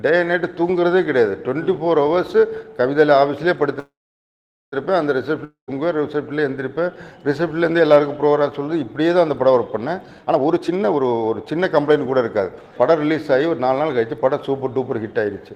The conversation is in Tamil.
டே நைட்டு தூங்குறதே கிடையாது டுவெண்ட்டி ஃபோர் ஹவர்ஸு கவிதையில் ஆஃபீஸ்லேயே படுத்திருப்பேன் அந்த ரிசப்ஷனில் தூங்குவேன் ரிசப்ஷனில் எழுந்திருப்பேன் ரிசப்ஷன்லேருந்து எல்லாருக்கும் ப்ரோக்ராம் சொல்லுது இப்படியே தான் அந்த படம் ஒர்க் பண்ணேன் ஆனால் ஒரு சின்ன ஒரு ஒரு சின்ன கம்ப்ளைண்ட் கூட இருக்காது படம் ரிலீஸ் ஆகி ஒரு நாலு நாள் கழிச்சு படம் சூப்பர் டூப்பர் ஹிட் ஆயிடுச்சு